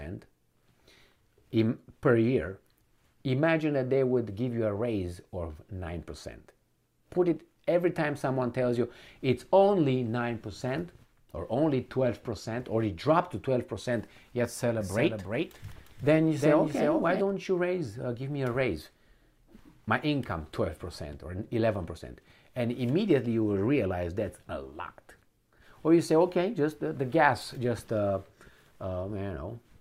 in, per year, imagine that they would give you a raise of 9%. Put it every time someone tells you it's only 9% or only 12% or it dropped to 12%, yet celebrate. Then you say, okay, why don't you raise, uh, give me a raise? my income 12% or 11%. And immediately you will realize that's a lot. Or you say, okay, just the, the gas just, uh, uh, you know,